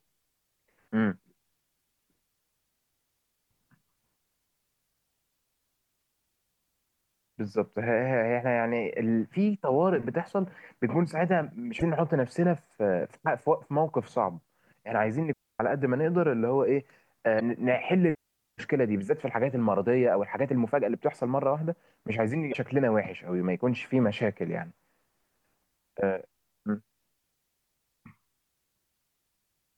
امم بالظبط ه- ه- احنا يعني ال... في طوارئ بتحصل بنكون ساعتها مش عايزين نحط نفسنا في في, ح- في وق- في موقف صعب احنا عايزين نكون على قد ما نقدر اللي هو ايه آه ن- نحل المشكله دي بالذات في الحاجات المرضيه او الحاجات المفاجاه اللي بتحصل مره واحده مش عايزين شكلنا وحش او ما يكونش فيه مشاكل يعني آه